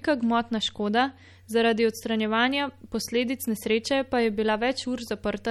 gmotna škoda, zaradi odstranjevanja posledic nesreče pa je bila več ur zaprta